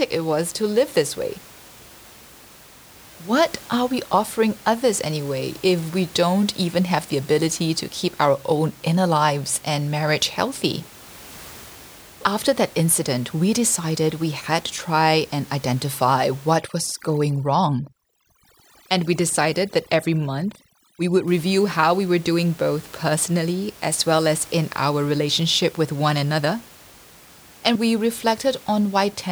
it was to live this way. What are we offering others anyway if we don't even have the ability to keep our own inner lives and marriage healthy? After that incident, we decided we had to try and identify what was going wrong. And we decided that every month we would review how we were doing both personally as well as in our relationship with one another. And we reflected on why